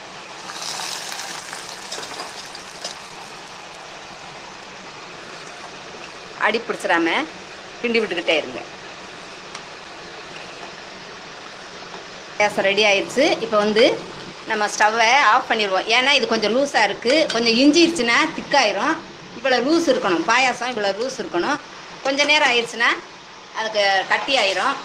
அடி பிடிச்சிடாம பிண்டி விட்டுக்கிட்டே இருங்க பாயாசம் ரெடி ஆயிடுச்சு இப்போ வந்து நம்ம ஸ்டவ்வை ஆஃப் பண்ணிடுவோம் ஏன்னா இது கொஞ்சம் லூஸாக இருக்குது கொஞ்சம் இஞ்சிடுச்சுன்னா திக்காயிரும் இவ்வளோ லூஸ் இருக்கணும் பாயாசம் இவ்வளோ லூஸ் இருக்கணும் கொஞ்சம் நேரம் ஆயிடுச்சுன்னா அதுக்கு கட்டி ஆயிரும்